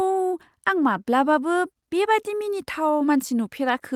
आं माब्लाबाबो बेबादि मिनिथाव मानसि नुफेराखै!